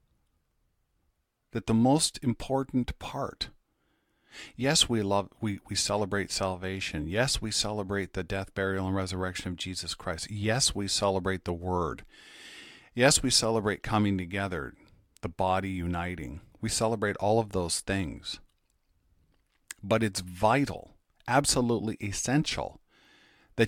that the most important part Yes, we love we, we celebrate salvation. Yes, we celebrate the death, burial, and resurrection of Jesus Christ. Yes, we celebrate the Word. Yes, we celebrate coming together, the body uniting. We celebrate all of those things. But it's vital, absolutely essential, that